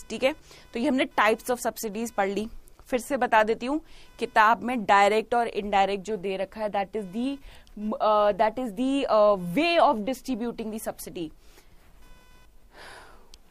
ठीक है तो ये हमने टाइप्स ऑफ सब्सिडीज पढ़ ली फिर से बता देती हूँ किताब में डायरेक्ट और इनडायरेक्ट जो दे रखा है that is the that is the way of distributing the subsidy